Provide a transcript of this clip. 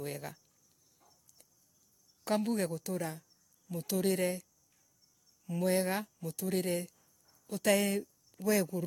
twega. Kambuge gutura muturire mwega muturire utaii we iguni